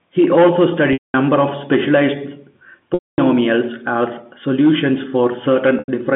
He also studied number of specialised polynomials as solutions for certain